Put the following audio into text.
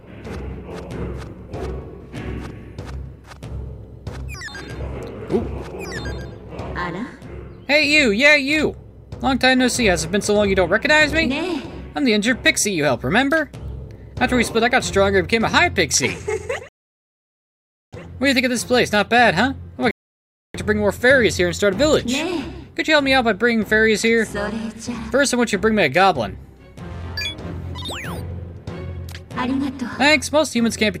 Hey you, yeah you! Long time no see, has it been so long you don't recognize me? I'm the injured pixie you helped, remember? After we split I got stronger and became a high pixie. What do you think of this place? Not bad, huh? I'd like to bring more fairies here and start a village. Could you help me out by bringing fairies here? First, I want you to bring me a goblin. Thanks, most humans can't be